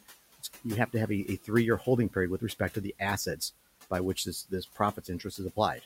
you have to have a, a three year holding period with respect to the assets by which this, this profits interest is applied.